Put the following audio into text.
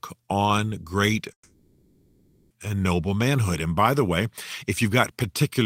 on great and noble manhood. And by the way, if you've got particular